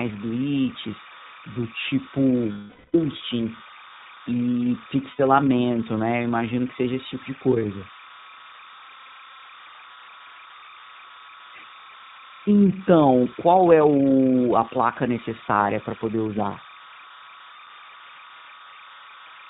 mais glitches, do tipo ghosting e pixelamento, né? Eu imagino que seja esse tipo de coisa. Então, qual é o, a placa necessária para poder usar?